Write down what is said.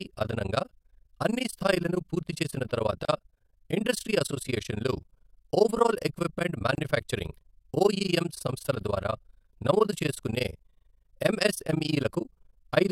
అదనంగా, అన్ని స్థాయిలను పూర్తి చేసిన తర్వాత ఇండస్ట్రీ అసోసియేషన్లు ఓవరాల్ ఎక్విప్మెంట్ మాన్యుఫ్యాక్చరింగ్ ఓఈఎం సంస్థల ద్వారా నమోదు చేసుకునే ఎంఎస్ఎంఈలకు ఐదు